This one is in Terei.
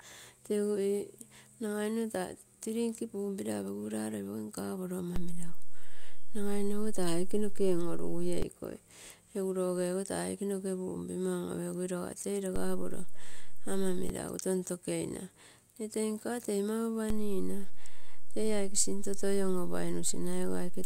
tee ee nagai taa drink punpiro apegui ura loipoge nka poro ama melagu, nagainogo, nagai taa aike noke on-orogui eiko egu logeogo taa aike noke pumpimo on-opegui logotei loga poro ama melagu tontokeina nne tei eiko nka poro rei mau lopa nina tei toi sinto aike on-opamusina ega aiko